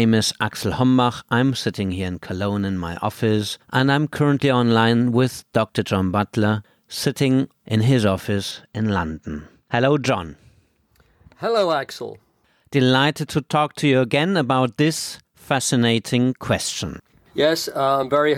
is Axel Hombach. I'm sitting here in Cologne in my office, and I'm currently online with Dr. John Butler, sitting in his office in London. Hello, John. Hello, Axel. Delighted to talk to you again about this fascinating question. Yes, I'm very